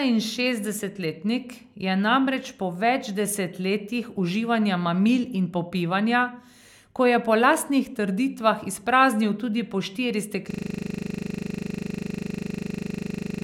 Enainšestdesetletnik je namreč po več desetletjih uživanja mamil in popivanja, ko je po lastnih trditvah izpraznil tudi po štiri steklenice